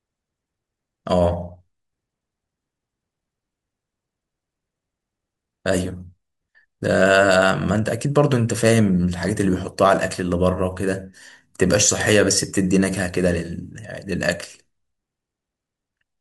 اه ايوه ده ما انت اكيد برضو انت فاهم الحاجات اللي بيحطوها على الاكل اللي بره وكده متبقاش صحية بس بتدي نكهة كده لل... للاكل